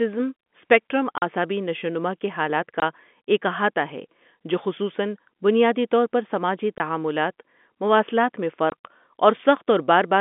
autism spectrum اعصابی نشو و نما کے حالات کا ایک احاطہ ہے جو خصوصاََ بنیادی طور پر سماجی تعاملات، مواصلات میں فرق، اور سخت اور بار بار